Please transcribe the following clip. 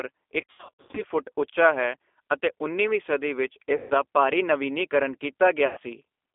ਇੱਕ ਸੌ ਅੱਸੀ ਫੁੱਟ ਉੱਚਾ ਹੈ ਅਤੇ ਉੱਨੀਵੀਂ ਸਦੀ ਵਿੱਚ ਇਸ ਦਾ ਭਾਰੀ ਨਵੀਨੀਕਰਨ ਕੀਤਾ ਗਿਆ ਸੀ।